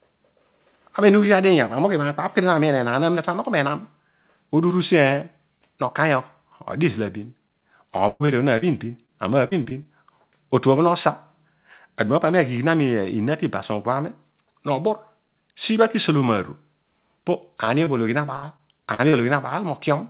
Amen ughigh odiinya udua uru usi ehn, nokanyogh odi izal abin. oiy obhedio nabhin bin amina bhin bin. otu arooy nosa. aduma opo ami aghigh na mina tiba sum ukpaph ami siibha kisoloman aru, ariobho ologhi naabaal mokiom.